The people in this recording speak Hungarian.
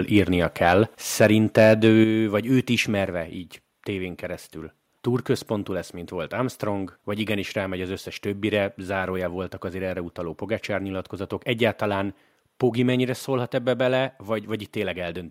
írnia kell. Szerinted ő, vagy őt ismerve így tévén keresztül? túrközpontú lesz, mint volt Armstrong, vagy igenis rámegy az összes többire, zárója voltak azért erre utaló Pogacsár nyilatkozatok. Egyáltalán Pogi mennyire szólhat ebbe bele, vagy, vagy itt tényleg eldöntik